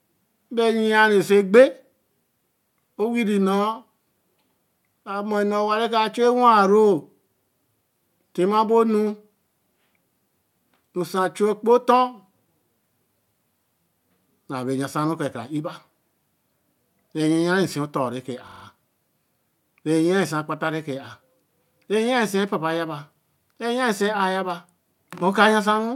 e be yi yen so ekbe o wire nn̄o. na mur ene owa re ka chu e waā rōo tima bo nu bo sa chu e-kpe o ton na bere yen sa ro ko e-ka ra nī ba. re yen yen sī o-ton re kaā. re yen si e papa ye ba re yen re si eaā ya ba. o ka yen sa ro